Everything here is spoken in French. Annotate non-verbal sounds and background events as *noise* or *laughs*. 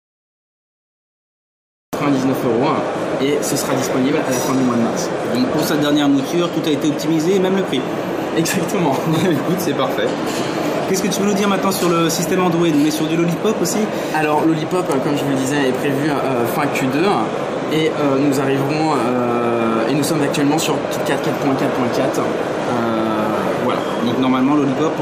199 euros hein, et ce sera disponible à la fin du mois de mars. Donc pour cette dernière mouture, tout a été optimisé, même le prix. Exactement. *laughs* Écoute, c'est parfait. Qu'est-ce que tu veux nous dire maintenant sur le système Android mais sur du Lollipop aussi Alors Lollipop, euh, comme je vous le disais, est prévu euh, fin Q2 et nous arriverons et nous sommes actuellement sur KitKat 4.4.4 donc normalement l'Olipop pour